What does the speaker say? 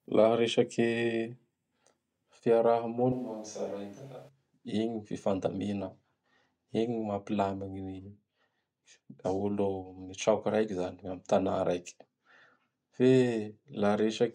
Laha resaky fiaraha-mony moa gny tsaray da: igny gn fifandamigna, igny mampilamy gn' olo mitraoky raiky izany am ny Tanà raiky. Fe laha resaky